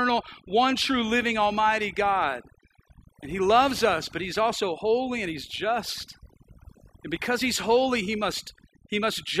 one true, living, almighty God. And He loves us, but He's also holy and He's just. And because He's holy, He must he must